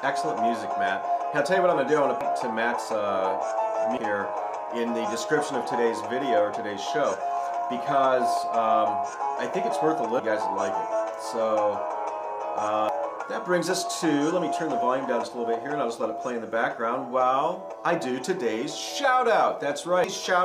Excellent music, Matt. Now, I'll tell you what I'm going to do. I'm going to link to Matt's uh, here in the description of today's video or today's show because um, I think it's worth a listen. you guys would like it. So um, that brings us to, let me turn the volume down just a little bit here and I'll just let it play in the background while I do today's shout out. That's right, shout